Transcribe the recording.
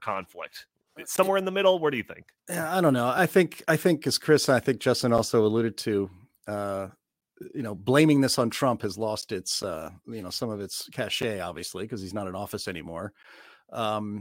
conflict? Uh, somewhere in the middle. Where do you think? I don't know. I think I think as Chris and I think Justin also alluded to, uh, you know, blaming this on Trump has lost its uh, you know some of its cachet, obviously, because he's not in office anymore. Um,